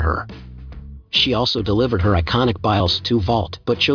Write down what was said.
her. She also delivered her iconic Biles 2 vault but chose